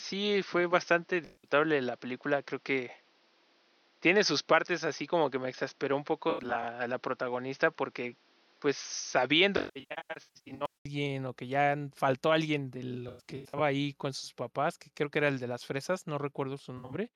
sí, fue bastante disfrutable la película, creo que tiene sus partes así como que me exasperó un poco la, la protagonista porque pues sabiendo que ya asesinó a alguien o que ya faltó alguien de los que estaba ahí con sus papás, que creo que era el de las fresas, no recuerdo su nombre,